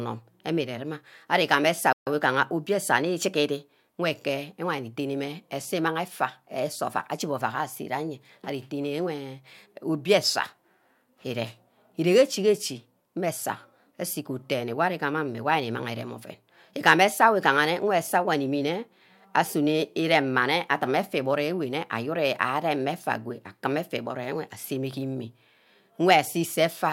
onorm emreh-ruma aro gameh ubio eseh nni gigeri nweke imang mmeh itenne-mmeh esah imang efa, eseh ovack ojubor ovack asay nna yen ari tene enweh obia eseh ire, ire geeh echi-echi mmeh eseh eseh igob denne wor ari gamah amin mmeh wor ari imang irem oven, igam eseh wor igah-nne mmeh eseh wor animi-nne asunor irem mma nne edim effa iburu wineh ari-arema effa agor akim effa iburu enweh gi imi nwa ase iseh effa